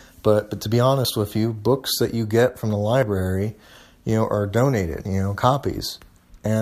But but to be honest with you, books that you get from the library, you know, are donated, you know, copies.